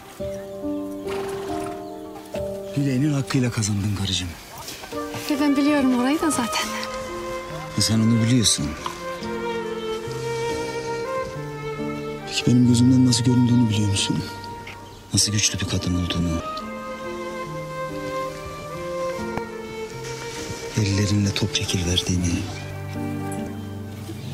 Hile'nin hakkıyla kazandın karıcığım. Ve ben biliyorum orayı da zaten. E sen onu biliyorsun. Peki benim gözümden nasıl göründüğünü biliyor musun? Nasıl güçlü bir kadın olduğunu, ellerinle toprağa şekil verdiğini,